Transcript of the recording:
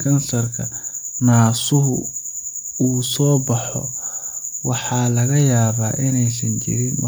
kansarka naasuhu uu soo baxo, waxaa laga yaabaa inaysan jirin